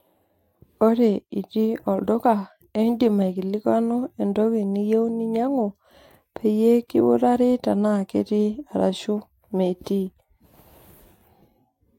ore itii olduka, idim aikilikuanu entoki niyieu ninyiang'u, peyie kiutari tenaa ketiii arashu metii.